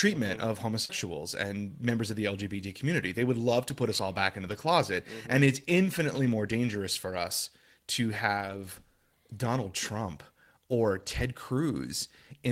treatment mm-hmm. of homosexuals and members of the LGBT community. They would love to put us all back into the closet. Mm-hmm. And it's infinitely more dangerous for us to have Donald Trump or Ted Cruz in